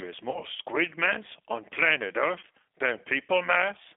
is more squid mass on planet Earth than people mass?